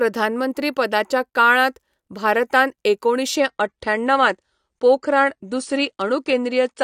प्रधानमंत्रीपदाच्या काळांत भारतान एकुणीशें अठ्याण्णव त पोखराण दुसरी अणुकेंद्रीय